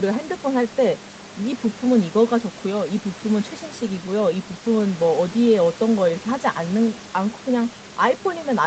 우리가 핸드폰 살 때 이 부품은 이거가 좋고요. 이 부품은 최신식이고요. 이 부품은 뭐 어디에 어떤 거 이렇게 하지 않는 않고 그냥 아이폰이면